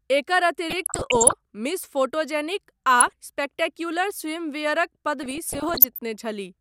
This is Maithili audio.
एकर अतिरिक्त ओ मिस फोटोजेनिक आ स्पेक्टेक्युलर स्विमवियरक पदवी सेहो जितने छलीह।